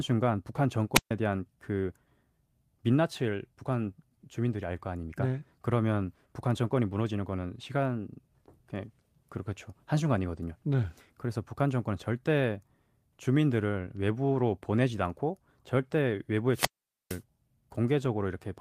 순간 북한 정권에 대한 그 민낯을 북한 주민들이 알 거 아닙니까? 네. 그러면 북한 정권이 무너지는 거는 시간 그냥 예, 그렇겠죠. 한순간이거든요. 네. 그래서 북한 정권은 절대 주민들을 외부로 보내지도 않고 절대 외부의 공개적으로 이렇게